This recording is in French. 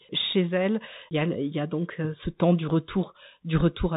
chez elle. Il y a, donc euh, ce temps du retour, du retour à